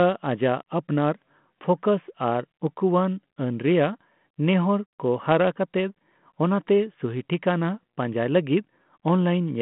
ᱟᱡᱟᱜ ᱟᱯᱱᱟᱨ ᱯᱷᱳᱟᱭᱮ ᱟᱨ ᱩᱠᱩᱣᱟᱱ ᱟᱹᱱ ᱨᱮᱭᱟᱜ ᱱᱮᱦᱚᱨ ᱠᱚ ᱦᱚᱨᱟ ᱠᱟᱛᱮ, ᱚᱱᱟᱛᱮ ᱥᱩᱦᱤ ᱴᱷᱤᱠᱟᱹᱱᱟ ᱯᱟᱸᱡᱟᱭ ᱞᱟᱹᱜᱤᱫ ᱚᱱᱞᱟᱭᱤᱱ